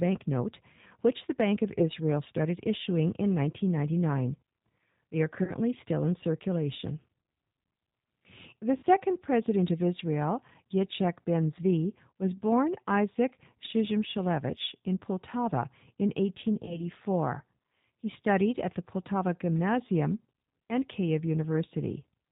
banknote, which the Bank of Israel started issuing in 1999. They are currently still in circulation. The second president of Israel, Yitzhak Ben Zvi, was born Isaac Shizhim in Poltava in 1884. He studied at the Poltava Gymnasium and Kiev University.